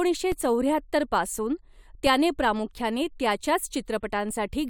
एकोणीसशे चौऱ्याहत्तर पासून त्याने प्रामुख्याने त्याच्याच चित्रपटांसाठी